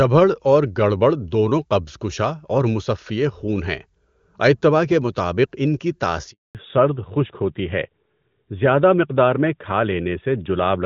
چبھڑ اور گربھڑ دونوں قبض کشا اور مُصّفّیِ خون ہیں۔ اطباء کے مطابق ان کی تاثیر سرد خشک ہوتی ہے۔ زیادہ مقدار میں کھا لینے سے جلاب